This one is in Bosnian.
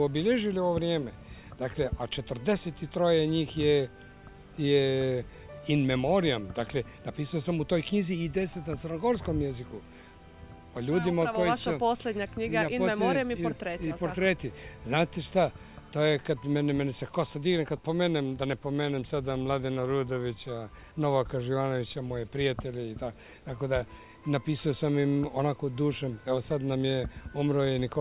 obilježili ovo vrijeme. Dakle, a 43 njih je, je in memoriam, dakle, napisao sam u toj knjizi i deset na crnogorskom jeziku. O pa ljudima koji su... Upravo vaša posljednja knjiga, in memoriam i portreti. I portreti. Znate šta? To je kad mene se kosa digne, kad pomenem, da ne pomenem sada Mladena Rudovića, Novaka Živanovića, moje prijatelje i tako. Tako da, napisao sam im onako dušem. Evo sad nam je umro je